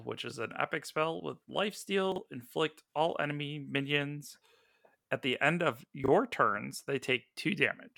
which is an epic spell with lifesteal, inflict all enemy minions. At the end of your turns, they take two damage.